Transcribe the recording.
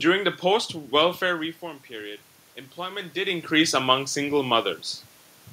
During the post-welfare reform period, employment did increase among single mothers.